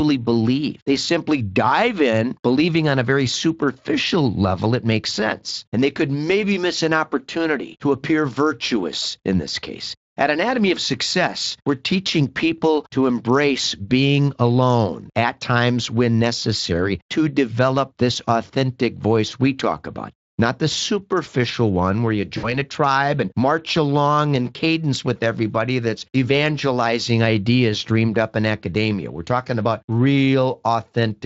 believe. They simply dive in believing on a very superficial level it makes sense. And they could maybe miss an opportunity to appear virtuous in this case. At Anatomy of Success, we're teaching people to embrace being alone at times when necessary to develop this authentic voice we talk about not the superficial one where you join a tribe and march along in cadence with everybody that's evangelizing ideas dreamed up in academia. We're talking about real, authentic